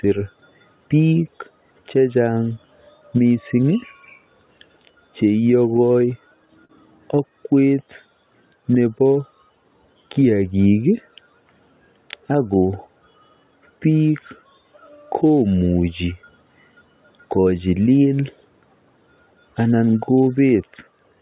biik chechang cheiyokoi okwet nebo kiagik ako biik komuchi kochiliil anan kobeet